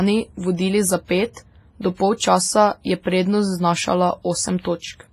vodili za pet, do polčasa je prednost znašala osem točk.